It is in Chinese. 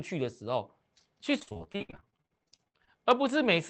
去的时候去锁定啊，而不是每次